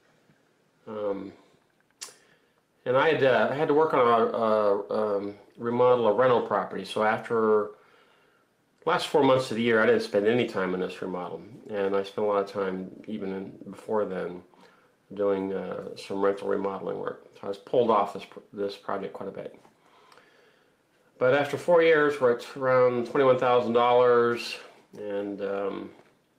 Um, and I had, uh, I had to work on a, a um, remodel a rental property. So after last four months of the year, I didn't spend any time on this remodel, and I spent a lot of time even in, before then doing uh, some rental remodeling work. So I was pulled off this, this project quite a bit. But after four years, we around $21,000 and um,